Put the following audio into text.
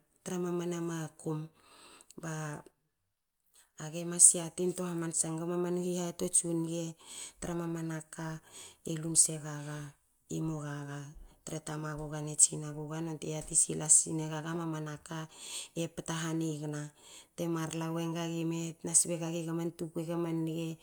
tra mamana makum. ba age mas yatintua hamansa nga mamanu hihatots u nge tra mamana elun segaga imu gaga tre tamagaga ne tsinagaga nonte yati sila sine gaga mamana ka e pta hanigna temar la wenga gi me. tna sbe gaga man tkui ga man nge